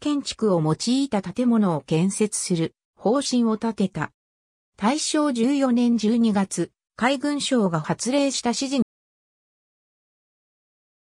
建築を用いた建物を建設する方針を立てた。大正14年12月、海軍省が発令した指示に